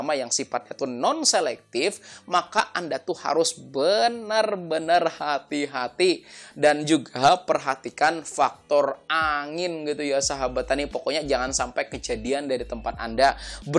yang sifatnya itu non selektif maka anda tuh harus benar-benar hati-hati dan juga perhatikan faktor angin gitu ya sahabat tani pokoknya jangan sampai kejadian dari tempat anda